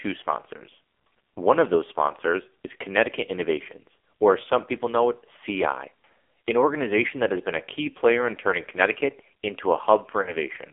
two sponsors. One of those sponsors is Connecticut Innovations, or as some people know it, CI, an organization that has been a key player in turning Connecticut into a hub for innovation.